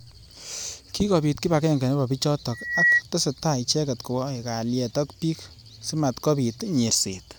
Kikobit kibagenge nebo bichotok.ak.tesetai icheket kwoe kalyet ak.bik. simatkobit nyerset.